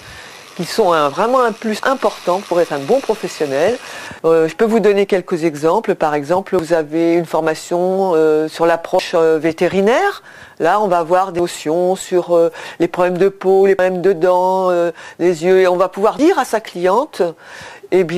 qui sont vraiment un plus important pour être un bon professionnel. Euh, je peux vous donner quelques exemples. Par exemple, vous avez une formation euh, sur l'approche vétérinaire. Là, on va avoir des notions sur les problèmes de peau, les problèmes de dents, les yeux. Et on va pouvoir dire à sa cliente, eh